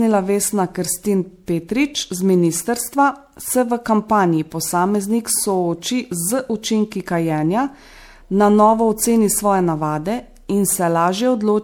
Vesna Kerstin Petrič z ministrstva, se v kampanji posameznik sooči z učinki kajenja, na novo oceni svoje navade in se lažje odloči